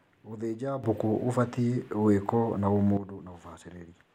Gũthĩnja mbũkũ gũbatie gwĩkwo na ũmũndũ na ubacĩrĩri